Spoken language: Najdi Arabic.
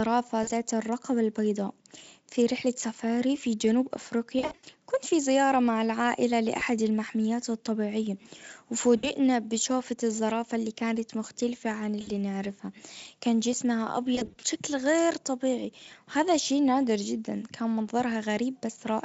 زرافة ذات الرقبة البيضاء في رحلة سفاري في جنوب افريقيا. كنت في زيارة مع العائلة لاحد المحميات الطبيعية. وفوجئنا بشوفة الزرافة اللي كانت مختلفة عن اللي نعرفها. كان جسمها ابيض بشكل غير طبيعي. هذاشي نادر جدا كان منظرها غريب بس رائع.